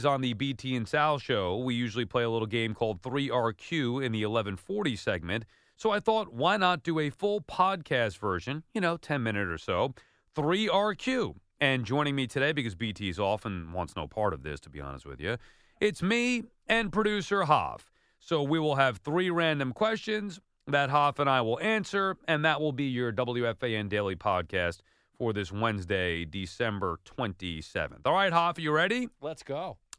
on the BT and Sal show, we usually play a little game called 3RQ in the 1140 segment. So I thought, why not do a full podcast version, you know, 10 minute or so, 3RQ. And joining me today, because BT's often wants no part of this, to be honest with you, it's me and producer Hoff. So we will have three random questions that Hoff and I will answer, and that will be your WFAN Daily Podcast for this Wednesday, December 27th. All right, Hoff, you ready? Let's go.